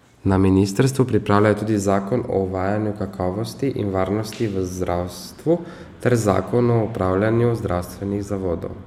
Na ministrstvu pripravljajo tudi zakon o uvajanju kakovosti in varnosti v zdravstvu ter zakon o upravljanju zdravstvenih zavodov.